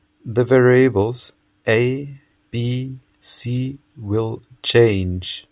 The variables "A, B, C" will change.